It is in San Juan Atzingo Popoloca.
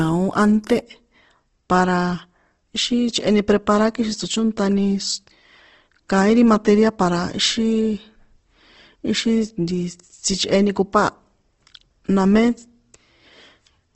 ña̱o ante para ixin chꞌeni prepara kixn tsochónṭani suf kaín ti material para íxi, ixi nti sichꞌeni cupa, namé